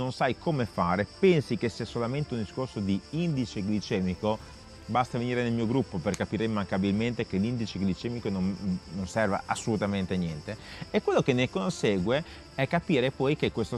non sai come fare, pensi che sia solamente un discorso di indice glicemico, Basta venire nel mio gruppo per capire immancabilmente che l'indice glicemico non, non serve assolutamente a niente. E quello che ne consegue è capire poi che questo